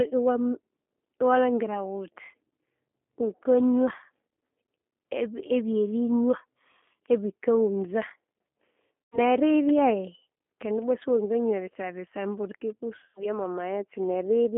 iwalangira uthi ghukanywa ebyerinywa ebikaghunza, n'eriryya kandi ibwa siwanganywa risa risa ambu rikikusubya mwo'maghetse. Nerirya,